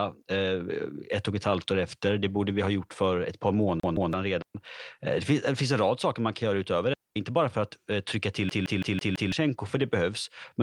eh, ett och ett halvt år efter. Det borde vi ha gjort för ett par månader sedan redan. Det finns, det finns en rad saker man kan göra utöver inte bara för att trycka till Lukasjenko, för det behövs, men